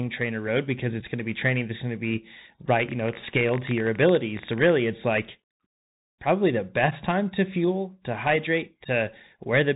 TrainerRoad, because it's going to be training that's going to be right, you know, it's scaled to your abilities. So really it's like probably the best time to fuel, to hydrate, to wear the